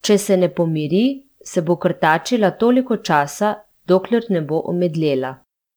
Če se ne pomiri, se bo krtačila toliko časa, dokler ne bo omedlela.